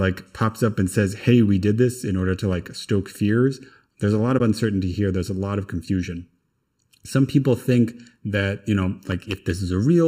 like pops up and says, "Hey, we did this" in order to like stoke fears. There's a lot of uncertainty here. There's a lot of confusion some people think that, you know, like if this is a real